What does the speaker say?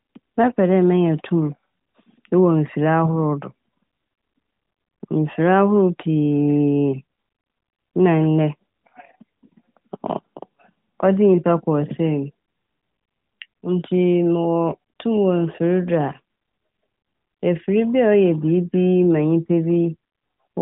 Mɛpɛ dɛ menya tum ewɔ mfir ahorow do. Mfir ahorow pii na ndɛ ɔdze nyimpa kɔ ɔsɛe mu. Ntsi mowɔ tum wɔ mfir do a, efir bi a ɔyɛ biibi ma nyimpa bi